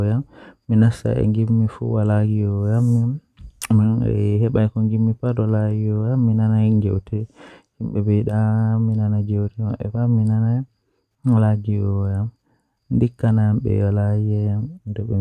tawii konngol ngal hakkunde